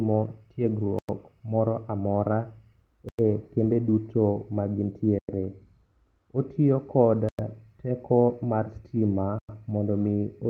tiegruok moro amora e kuonde duto ma gintiere. Otiyo kod teko mar stima mondo omi